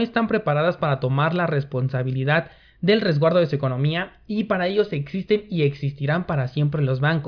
están preparadas para tomar la responsabilidad del resguardo de su economía y para ellos existen y existirán para siempre los bancos.